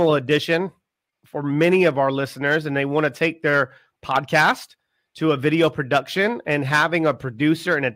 addition for many of our listeners, and they want to take their podcast to a video production and having a producer and a